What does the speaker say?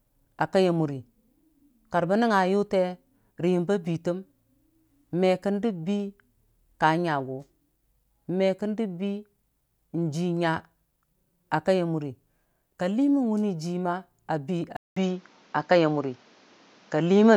akai ya murə kar bən nɨngnga yʊle rə yəmba biitem me ken dəm kanyagʊ me kən dəm bii n'jinya a kaiya murə kalimən wuni ji abii abii akai ya murəkali mən